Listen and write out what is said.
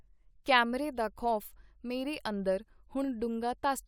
ਕੈਮਰੇ ਦਾ ਖੌਫ ਮੇਰੇ ਅੰਦਰ ਹੁਣ ਡੂੰਘਾ ਧੱਸ